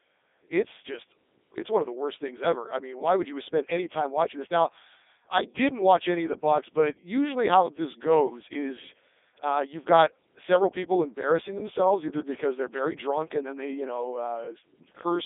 it's just it's one of the worst things ever. I mean, why would you spend any time watching this? Now, I didn't watch any of the Bucks, but usually how this goes is uh, you've got several people embarrassing themselves either because they're very drunk and then they you know uh, curse